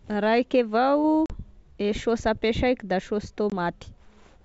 Raika avao e saosy apesaiko da saosy tômaty